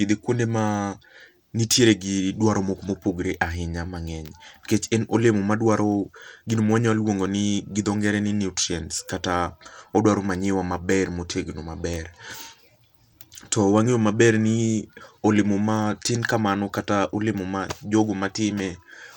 ipidhe kuonde ma nitiere gi duaro mopogore ahinya mang'eny nikech en olemo madwaro gino mawanyalo longo ni gi dho ngere ni nutrients kata odwaro manyiwa maber motegno maber. To wang'eyo maber ni olemo matin kamano kata olemo ma jogo matime